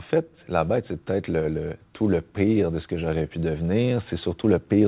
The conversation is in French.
fait, la bête, c'est peut-être le, tout le pire de ce que j'aurais pu devenir. C'est surtout le pire